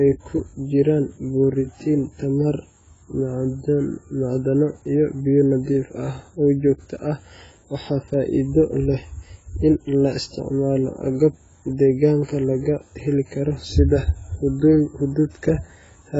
ay ku jiraan borotiin, tamar, macdano iyo biyo nadiif ah oo joogto ah. Waxaa faa’iido leh in la isticmaalo agab deegaanka laga heli karo sida hadhuudhka,